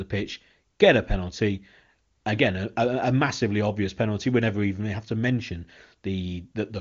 the pitch, get a penalty. Again, a, a massively obvious penalty. We never even have to mention the, the, the